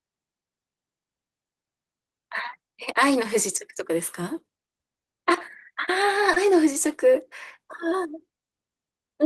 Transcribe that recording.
え、愛の不時着とかですかあ、ああ、愛の不時着。あー、